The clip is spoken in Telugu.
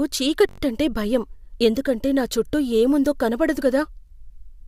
చీకటంటే భయం ఎందుకంటే నా చుట్టూ ఏముందో కనపడదు కదా.